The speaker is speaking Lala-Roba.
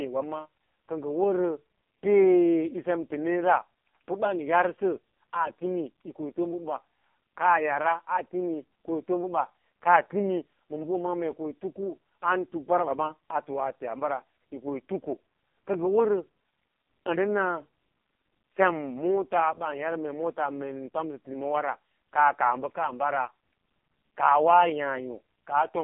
ndə auna me un yarsə mee pee wê ma kə ngə wərə, pee yi sem təne ra pə yausə aa timí yi koyi too bə ɓa kaa yara aa timi koyi too bə kaa timí ma ɓəɓa maa mee koyi tuku, a han tuk parebla ma too koa ti a mbara yi koyi tuku wərə əndə na dem moo ts ban yar miirs men tomsə tinima wara kaa kaa bəka mbara kaa wa yǎǎyo kaa